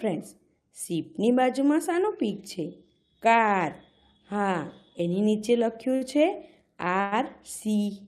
friends સીપની બાજુમાં શાનો peak છે car હા એની નીચે લખ્યું છે આર સી